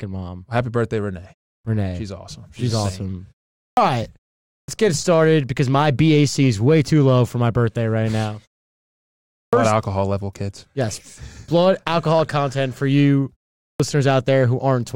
mom. Happy birthday, Renee. Renee, she's awesome. She's, she's awesome. All right, let's get started because my BAC is way too low for my birthday right now. First, blood alcohol level, kids. Yes, blood alcohol content for you listeners out there who aren't